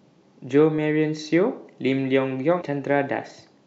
Jo Marion Seow Lim Leong Geok Chandra Das